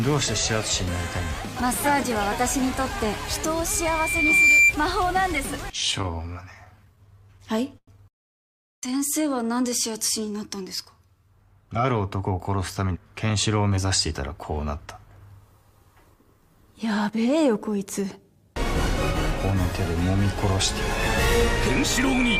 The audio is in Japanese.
どうして幸せになりたいのマッサージは私にとって人を幸せにする魔法なんですしょうがねはい先生はなんで始圧死になったんですかある男を殺すためにケンシロウを目指していたらこうなったやべえよこいつこの手で揉み殺してケンシロウによ